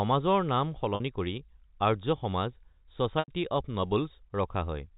সমাজৰ নাম সলনি কৰি Arya Samaj (society of nobles) ৰখা হয়।